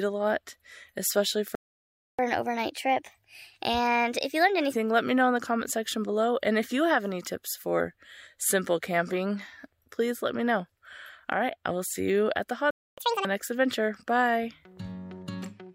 a lot, especially for an overnight trip. And if you learned anything, let me know in the comment section below. And if you have any tips for simple camping, please let me know. All right, I will see you at the hot springs on the next adventure. Bye.